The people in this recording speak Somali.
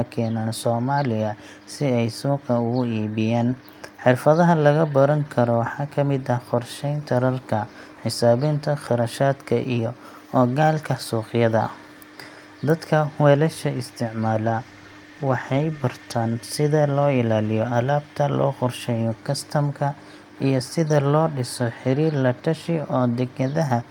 keenaan Soomaaliya si ay suuqa uga iibiyaan. Xirfadaha lagu baran karo waxaa kamid ah qorsheynta rarka, xisaabinta kharashaadka, iyo ogaalka suuqyada. Dadka weelasha isticmaala waxay bartaan sida loo ilaaliyo alaabta, loo qorsheeyo kastamka, iyo sida loo dhiso xiriir la-tashi oo dekedaha